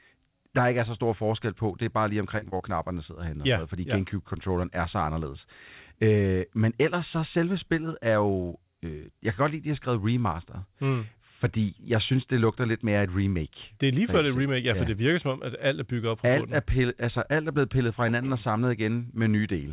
der ikke er så stor forskel på. Det er bare lige omkring, hvor knapperne sidder henne, ja, fordi ja. GameCube-controlleren er så anderledes. Øh, men ellers så selve spillet er jo... Øh, jeg kan godt lide, at de har skrevet remaster, mm. fordi jeg synes, det lugter lidt mere af et remake. Det er lige før det remake, ja, for ja. det virker som om, at alt er bygget op fra alt er, pillet, altså, alt er blevet pillet fra hinanden og mm. samlet igen med nye dele,